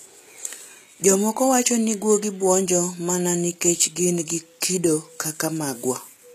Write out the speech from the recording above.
Jomoko wacho ni guogi bwonjo mana nikech gin gi kido kaka magwa.